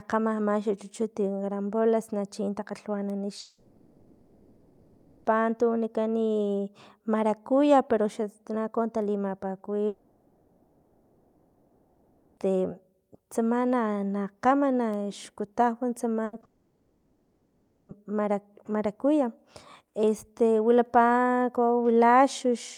kgama ama xa chuchut carambolas na chin takgalhwanan wikapa tu wanikani marakuya para xa totonaco talimapakuwi tsama na- na kgama naxkutau tsama mara- marakuya este wilapa kawawi laxux,